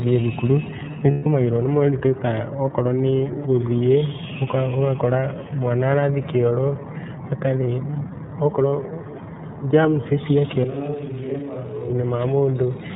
thukuru, nĩcigomagĩrwo nĩmoritũ ta okorwo nĩgũthiĩ, ũgakora mwana arathiĩ kĩoro atarĩ, okorwo jamci cia kĩoro nocingĩre magũrũ-inĩ ma mũndũ